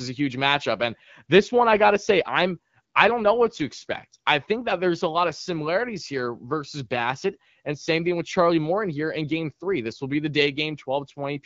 is a huge matchup. And this one, I got to say, I'm. I don't know what to expect. I think that there's a lot of similarities here versus Bassitt, and same thing with Charlie Morton here in game three. This will be the day game, 12 20